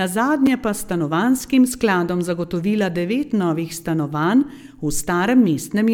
nazadnje pa s stanovanjskim skladom zagotovila devet novih stanovanj v starem mestnem